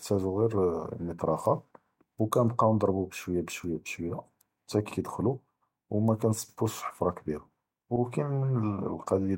כנח’אסו ג’יר מטרקה ו כנתבקאוו נדרבו בשוי בשוי בשוי חתה כיד’חל ו מכמס’נבוש ח’ופרה קבירה, ו כאין אלקצ’יה